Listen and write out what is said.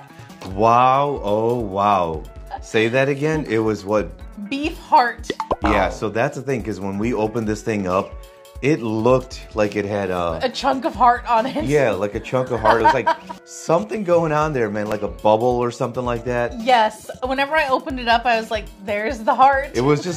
Wow, oh wow. Say that again. It was what? Beef heart. Yeah, so that's the thing, because when we opened this thing up, it looked like it had a... Uh, a chunk of heart on it. Yeah, like a chunk of heart. It was like something going on there, man, like a bubble or something like that. Yes. Whenever I opened it up, I was like, there's the heart. It was just